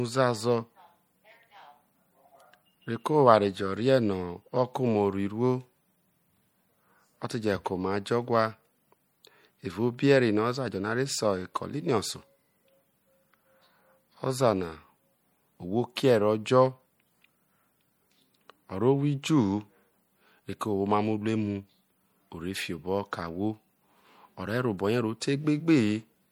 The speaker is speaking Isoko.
uzuazo reko oware yo̠ ve̠ no̠ o̠ke̠ ome̠ ovivuo ote je ke ome̠ ajowha evao obe e̠re na oza jo no̠ are̠ se lorne/ws oza na ohwo okiere ojo̠ o̠ rro ohwo ju hu riko o wo omomo uruemu ore fioboho ke ohwo o̠re̠ ro̠